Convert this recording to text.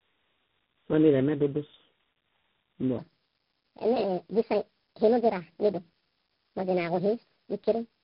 sonilemedudus mbõ enee zisaĩ źira nédoṗ moźinaġuhĩs éheren